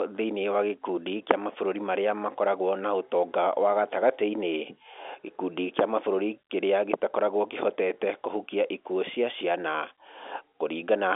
thĩiniĩ wa gĩkundi kĩa mabũrũri marĩa makoragwo na ũtonga wa gatagatĩ-inĩ. Gĩkundi kĩa mabũrũri kĩrĩa gĩtakoragwo kĩhotete kũhukia ikuũ cia ciana. Kũringana